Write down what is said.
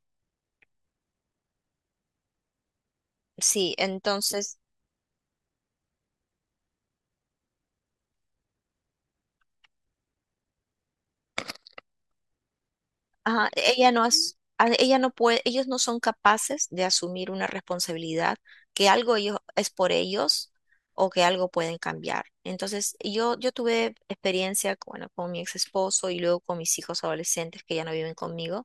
Sí, entonces Ajá, ella no as- a- ella no puede, ellos no son capaces de asumir una responsabilidad, que algo ellos es por ellos o que algo pueden cambiar. Entonces, yo, yo tuve experiencia, con- bueno, con mi ex esposo y luego con mis hijos adolescentes que ya no viven conmigo.